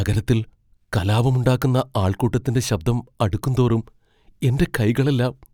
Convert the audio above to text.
നഗരത്തിൽ കലാപമുണ്ടാക്കുന്ന ആൾകൂട്ടത്തിന്റെ ശബ്ദം അടുക്കുംതോറും എന്റെ കൈകളെല്ലാം